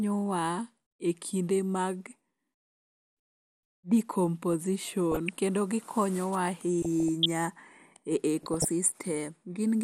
e kinde mag decomposition kendo gikonyowa ahinya e eco-system. Gin